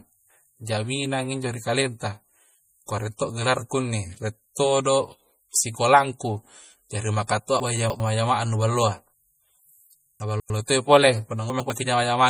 jaminang injo ri kalengta ko are to' gelar kunni rie todo sikolangku jari maka to boya jamang-jamang ang nu balloa kah ballo to'i pole punna guppa maki jamang-jamang